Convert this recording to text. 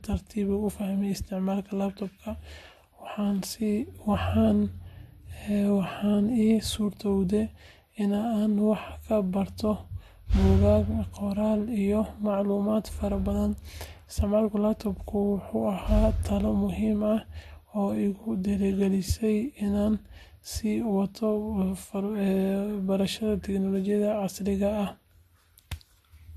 tartiib ah u fahmay isticmaalka laptop-ka. Waxaa ii suurtoowday in aan wax ka barto buugaag, qoraallo iyo macluumaad fara badan. Isticmaalka laptop-ku wuxuu ahaa tallaabo muhiim ah oo igu dhiirrigelisay in aan sii wato barashada tiknoolajiyada casriga ah.